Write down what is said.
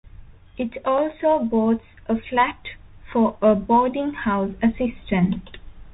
It also boasts a flat for a boarding house assistant.